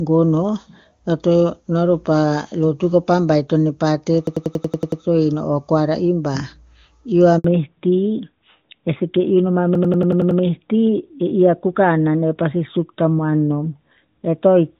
gon o, eo to no ro pa rotu kopa baiton e pater to he ino o koar ra'ih bah, iu a meh ti. E seke iu nom a meh ti i akuk a hanan e pasi suk tamuan nom. E to hikta, te a mani